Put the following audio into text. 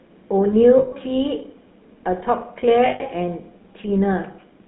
IoniL T Atopiclair and Tena